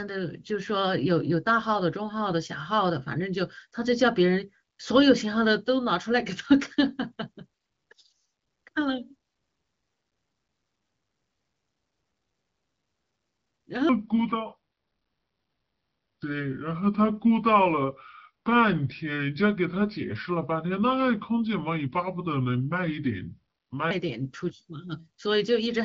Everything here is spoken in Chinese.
的就说有有大号的、中号的、小号的，反正就她就叫别人所有型号的都拿出来给她看，看了。然后估到，对，然后他估到了半天，人家给他解释了半天，那空姐嘛也巴不得能卖一点卖一点出去嘛哈，所以就一直